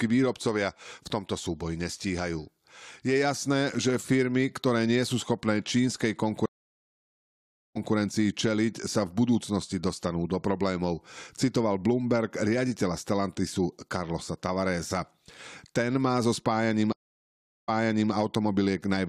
výrobcovia v tomto súboji nestíhajú. Je jasné, že firmy, ktoré nie sú schopné čínskej konkurencii čeliť, sa v budúcnosti dostanú do problémov. Citoval Bloomberg riaditeľa Stellantisu Carlosa Tavaresa. Ten má so spájaním automobiliek